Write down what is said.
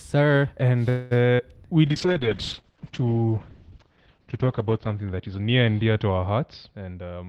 sir. And uh, we decided to to talk about something that is near and dear to our hearts and um,